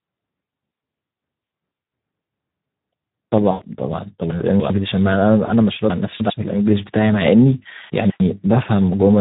طبعا طبعا طبعا الانجليش أما انا انا مش راضي عن نفسي في الانجليش بتاعي مع اني يعني بفهم جمل